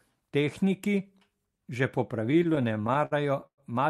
Tehniki že po pravilu ne marajo